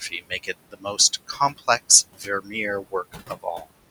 make it the most complex Vermeer work of all.